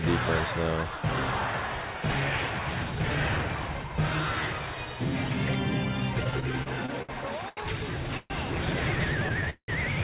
defense now.